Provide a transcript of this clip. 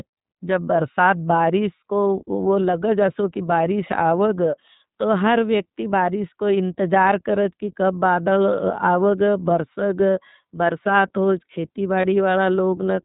बर्सात बारिष को लग जासो कि बारिष आओग। तो हर व्यक्ति बारिष को इंतजार करेज कि कब बादल आओग। बर्सग, बर्सात होज, खेती बाड़ी वाड़ा लोग न